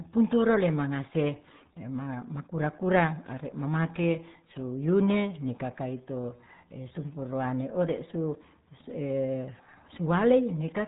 punturu le mangase, ma makura-kura are mamake su yune ni kakaito sumpuruane ore su sualey ni ka